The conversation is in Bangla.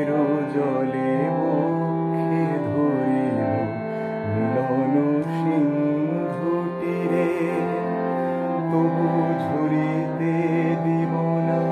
জলে বক্ষে ধরিব মিলন সিন্ধু রে তবু ঝুরিতে দিব